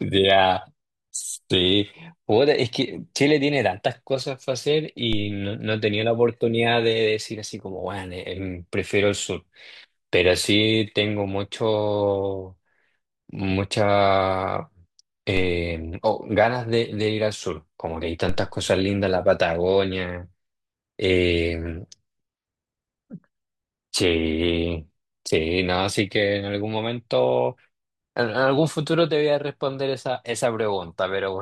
ya, sí. Puta, es que Chile tiene tantas cosas para hacer y no, no he tenido la oportunidad de decir así como, bueno, eh, em, prefiero el sur. Pero sí tengo mucho, mucha eh, oh, ganas de, de ir al sur. Como que hay tantas cosas lindas, la Patagonia. eh, sí, sí, no, así que en algún momento. En en algún futuro te voy a responder esa, esa pregunta, pero por